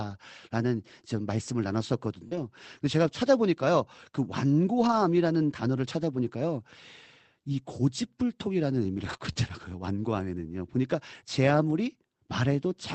많다라는 지금 말씀을 나눴었거든요. 근데 제가 찾아보니까요, 그 완고함이라는 단어를 찾아보니까요, 이 고집불통이라는 의미를 갖고 있더라고요. 완고함에는요. 보니까 제 아무리 말해도